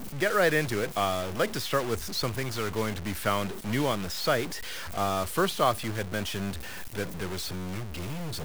get right into it. Uh, I'd like to start with some things that are going to be found new on the site. Uh, first off, you had mentioned that there was some new games